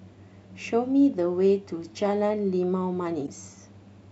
show me the way to Jalan Limau Manis